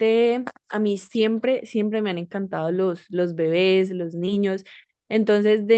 a mí siempre, siempre me han encantado los, los bebés, los niños. Entonces, de